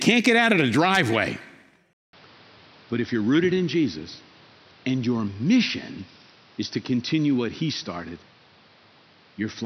can't get out of the driveway. But if you're rooted in Jesus and your mission is to continue what he started, you're